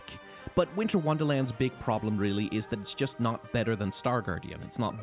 But Winter Wonderland's big problem really is that it's just not better than Star Guardian, it's not